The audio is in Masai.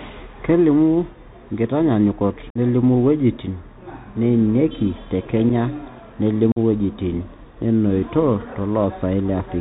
Kelimu nkitaanyanyukot nelimu wuejiti neinieki te Kenya nelimu wuejitin neetoito to loosaen le